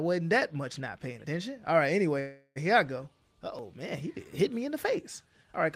wasn't that much not paying attention. All right, anyway, here I go. Uh oh, man, he hit me in the face. All right,